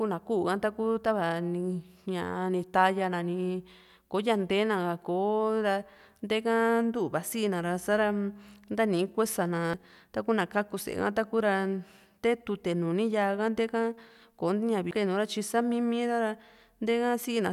ná ku´u ha taku tava ni ñaa ni ta´ya na ni kò´o ya nténa ka kò´o ra nteka ntuva sii na ra sa´ra ntani kuesa ná takuna kaku sée ka taku ra nté tute nuni yaa ha nteka kò´o ña vixi kee nura tyi sá mii´mira ntéka sii na